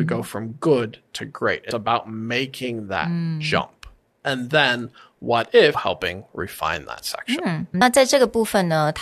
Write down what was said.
we go mm. from good to great? It's about making that mm. jump. And then what if helping refine that hmm.